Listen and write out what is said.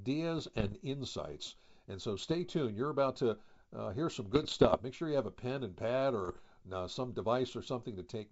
ideas and insights. And so, stay tuned. You're about to uh, some good stuff. Make sure you have a pen and pad or uh, some device or something to take